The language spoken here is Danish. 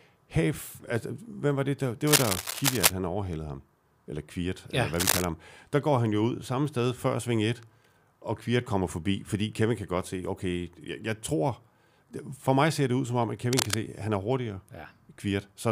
hey, altså, hvem var det der? Det var der Kiviat, han overhalede ham. Eller Kviat, ja. eller hvad vi kalder ham. Der går han jo ud samme sted før sving 1, og Kviat kommer forbi, fordi Kevin kan godt se, okay, jeg, jeg tror, for mig ser det ud som om, at Kevin kan se, at han er hurtigere ja. Kviat. Så